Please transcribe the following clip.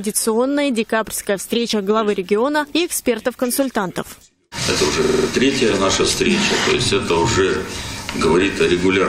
традиционная декабрьская встреча главы региона и экспертов-консультантов. Это уже третья наша встреча, то есть это уже говорит о